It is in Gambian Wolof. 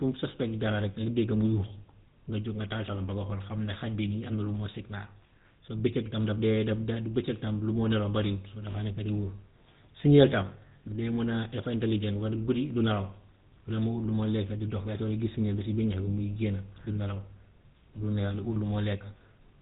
fu mu suspect dara rek danga dégg mu yuuxu, nga jóg nga taal sa làmpa nga xool xam ne xaj bii nii am na lu signal. So bëccëg tam daf dee daf da- du bëccëg tam lu moo nelaw bariwut dafa nekk di wër. Siñel tam day mun a dafa intelligent wante guddi du nelaw, la mu ut lu mu lekk di dox nga door a gis siñel bi si biir ñax bi muy génn, du nelaw, du nelaw di ut lu mu lekk.